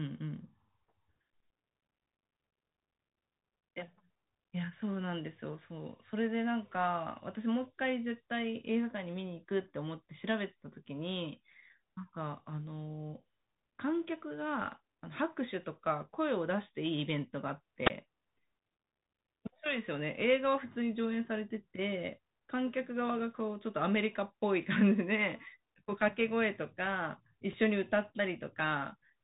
ん。いや、そうなんですよ。そう。それでなんか、私もう一回絶対映画館に見に行くって思って調べてた時に、なんか、あのー観客があの拍手とか声を出していいイベントがあって、面白いですよね。映画は普通に上映されてて、観客側がこう、ちょっとアメリカっぽい感じで、こう掛け声とか、一緒に歌ったりとか、